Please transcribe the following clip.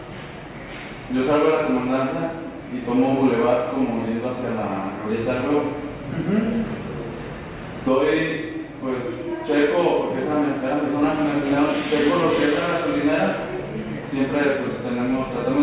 Yo salgo a la comandancia y tomo bulevar como yendo hacia la proyecta del huevo. pues, checo, porque esa, esa persona que me enseñaron checo que la gasolinera, siempre pues, tratamos